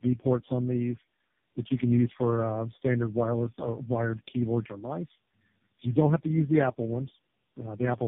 ports on these that you can use for uh, standard wireless or wired keyboards or mice. So you don't have to use the Apple ones. Uh, the Apple